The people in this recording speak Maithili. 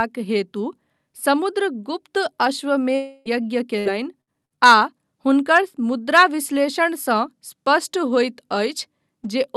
हेतु समुद्रगुप्त अश्वमेध यज्ञ कयलनि आ हुनकर मुद्राक विश्लेषणसँ स्पष्ट होइत अछि जे